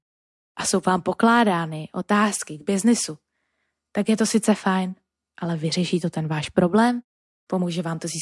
a jsou vám pokládány otázky k biznesu, tak je to sice fajn, ale vyřeší to ten váš problém? Pomůže vám to